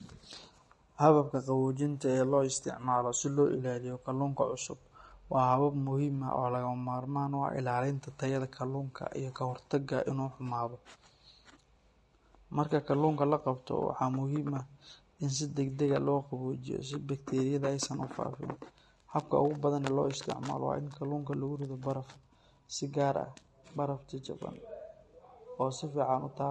Hababka qaboojinta ee loo isticmaalo si loo ilaaliyo kalluunka cusub waa habab muhiim ah oo lagama maarmaan u ah ilaalinta tayada kalluunka iyo ka hortagga inuu xumaado. Marka kalluunka la qabto, waxaa muhiim ah in si degdeg ah loo qaboojiyo si bakteeriyada aysan u faafin. Habka ugu badan ee loo isticmaalo waa in kalluunka lagu rido baraf, si gaar ah baraf jajaban oo si fiican u